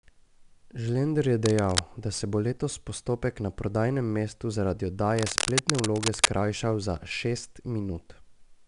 Žlender je dejal, da se bo letos postopek na prodajnem mestu zaradi oddaje spletne vloge skrajšal za šest minut.